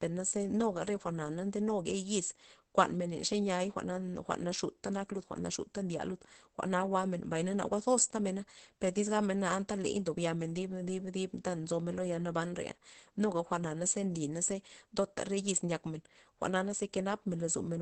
perna nuga re jwa'na naga ndegey yiz kuanmen naxe niay na jwa'n naxutka nak lud jwa'n naxutka ndya lud jwa'na jwa'men mbay na jwa'zos tamena per tyz gabna ley ndob yamen did- dib ta nzomen lo yal nabana reya nuga jwa'na naze nly ndota re yiz ndyakmen jwa'na ze kenapmen lozomen